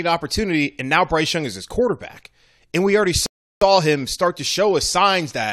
get opportunity. And now Bryce Young is his quarterback. And we already saw him start to show us signs that,